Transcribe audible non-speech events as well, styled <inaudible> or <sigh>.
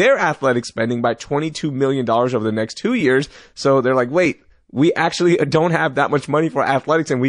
their athletic spending by $22 million over the next two years. So they're like, wait, we actually <laughs> don't have that much money for athletics and we